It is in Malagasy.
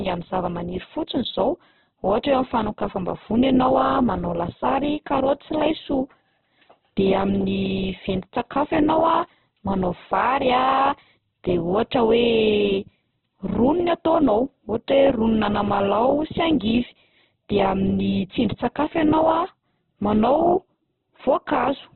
amin'ny zava-maniry fotsiny 'zao: ohatra hoe amin'ny fanokafam-bavony ianao a manao lasary karaoty sy laisoa, de amin'ny ventin-tsakafo ianao a manao vary a, de ohatra hoe rony ny ataonao, ohatra hoe ronin'anamalaho sy angivy, de amin'ny tsindrin-tsakafo ianao a manao voankazo